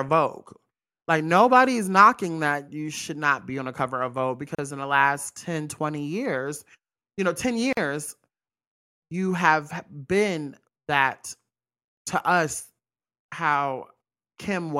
of Vogue. Like nobody's knocking that you should not be on a cover of Vogue because in the last 10, 20 years, you know, 10 years, you have been that to us how Kim